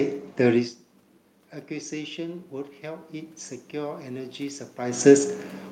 their acquisition would help it secure energy